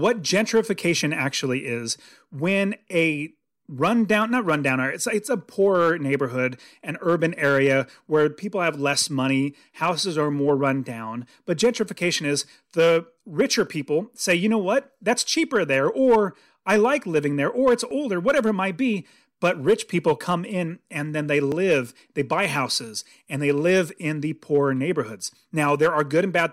what gentrification actually is when a rundown not rundown it's it's a poorer neighborhood an urban area where people have less money houses are more run down but gentrification is the richer people say you know what that's cheaper there or i like living there or it's older whatever it might be but rich people come in and then they live they buy houses and they live in the poorer neighborhoods now there are good and bad